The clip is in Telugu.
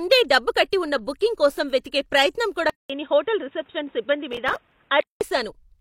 ముందే డబ్బు కట్టి ఉన్న బుకింగ్ కోసం వెతికే ప్రయత్నం కూడా చెయ్యని హోటల్ రిసెప్షన్ సిబ్బంది మీద అరిచేసాను.